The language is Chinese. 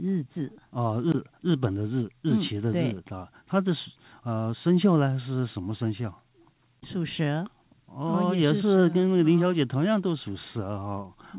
日字哦，日日本的日日期的日，啊、吧？他的呃生肖呢是什么生肖？属蛇哦，也是跟那个林小姐同样都属蛇哈。